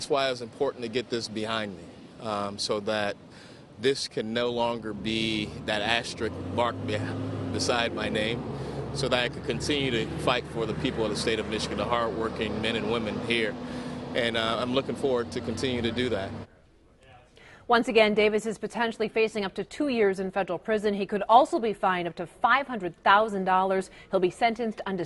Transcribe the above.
why it's important to get this behind me um, so that this can no longer be that asterisk mark beside my name so that I could continue to fight for the people of the state of Michigan, the hardworking men and women here. And uh, I'm looking forward to continue to do that. Once again, Davis is potentially facing up to two years in federal prison. He could also be fined up to $500,000. He'll be sentenced on